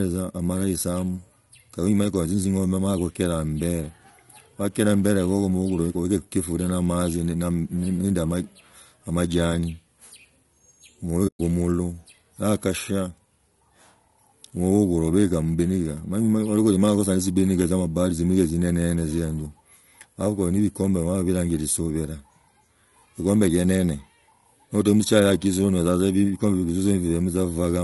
ambele amalohi samu kali komanyi kuli ne tzing’ombe ha gumala kukelamo ambere. Bakera ambere goko mobeka mu kifuria na amatsi nende amajani moega kumulo yakashia moobukula obika mubinika omanyi kuali kulimako tza na tshibinika chia amabati tzinenene tzila ndio halafu kuli ne bikombe ba nbila babilanga lisubila. Gekombe genene notamu echahi yakaezula onyechanga tza vikamba bia bibemo tza vibaya